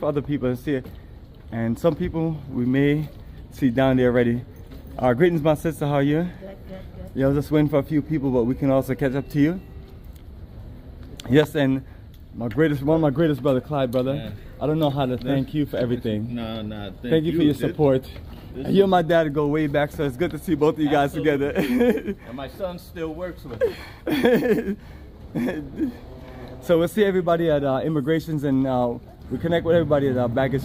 for other people and see it and some people we may see down there already. Uh, greetings, my sister. How are you? Good, good, good. Yeah, I was just waiting for a few people, but we can also catch up to you. Yes, and my greatest, one of my greatest brother, Clyde, brother. Yeah. I don't know how to thank you for everything. No, no, thank, thank you, you, for your support. This you and my dad go way back, so it's good to see both of you guys together. and my son still works with me. so we'll see everybody at uh, immigrations, and uh, we connect with everybody at our uh, baggage